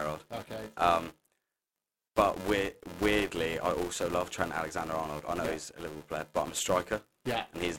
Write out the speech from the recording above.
Gerrard. Okay. Um, but we- weirdly, I also love Trent Alexander-Arnold. I know yeah. he's a Liverpool player, but I'm a striker. Yeah. And he's a